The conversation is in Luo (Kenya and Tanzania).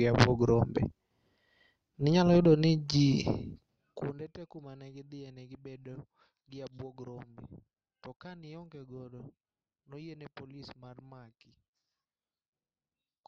gi abuog rombe. Ninyalo yudo ni ji kuonde te kumane gidhiye ne gibedo gi abuog rombe. To ka ne iongego ne oyie ne polis mar maki.